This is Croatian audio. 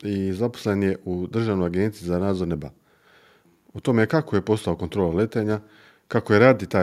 i zaposlen je u Državnoj agenciji za nadzor neba. O tome kako je postao kontrola letenja, kako je radi taj